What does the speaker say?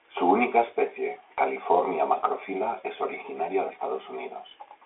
Su única especie: "California macrophylla" es originaria de Estados Unidos.